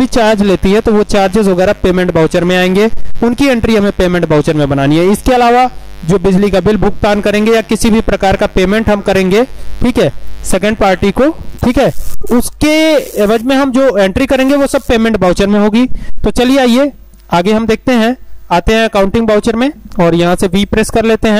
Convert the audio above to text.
भी चार्ज लेती है तो वो चार्जेस वगैरह पेमेंट बाउचर में आएंगे उनकी एंट्री हमें पेमेंट बाउचर में बनानी है इसके अलावा जो बिजली का बिल भुगतान करेंगे या किसी भी प्रकार का पेमेंट हम करेंगे ठीक है सेकेंड पार्टी को ठीक है उसके एवज में हम जो एंट्री करेंगे वो सब पेमेंट बाउचर में होगी तो चलिए आइए आगे हम देखते हैं आते हैं अकाउंटिंग बाउचर में और यहाँ से वी प्रेस कर लेते हैं